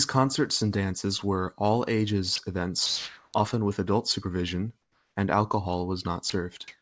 concerts and dances were 'all-ages' events-often with adult supervision-and alcohol was not served.